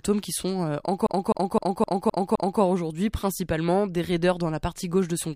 qui sont euh, encore aujourd'hui principalement des raideurs dans la partie gauche de son